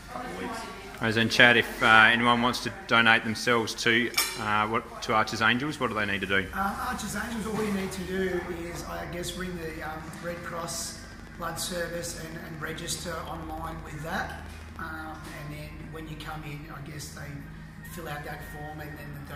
couple of weeks. As in, Chad, if uh, anyone wants to donate themselves to uh, what to Archers Angels, what do they need to do? Uh, Archers Angels, all you need to do is, I guess, ring the um, Red Cross Blood Service and, and, register online with that. Um, and then when you come in, I guess they fill out that form and then the